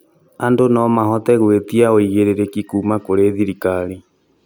andũ nomahote gũĩtia ũigĩrĩrĩki kuuma kurĩ thirikari